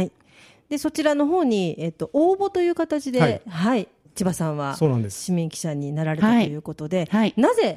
い、でそちらの方に、えっと、応募という形で、はい、はい千葉さんは市民記者になられたということで、はい、なぜ